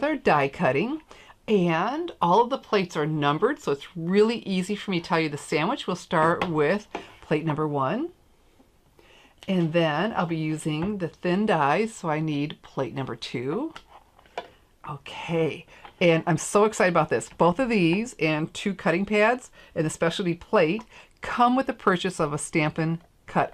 our die cutting. And all of the plates are numbered, so it's really easy for me to tell you the sandwich. We'll start with plate number one. And then I'll be using the thin dies, so I need plate number two. Okay, and I'm so excited about this. Both of these and two cutting pads and a specialty plate come with the purchase of a Stampin' Cut